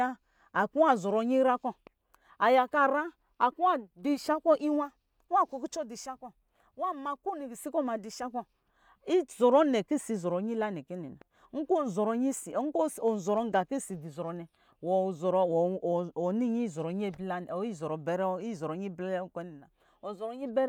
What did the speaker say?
ayaka nyra nwo nwa kuku cɔ kɔ dɔ shakɔ nwa ama kowini ngisi kɔ nwa madu sha kɔ izɔrɔ nɛ kɛ ko osi zɔrɔ na nkɔ ɔzɔrɔ nga kɔ osi zɔrɔ nɛ lan nɔ izɔrɔ nwa kɔ osi kɔ ila zɔrɔ na kɛ na wɔn zɔrɔ nyi bɛrɛ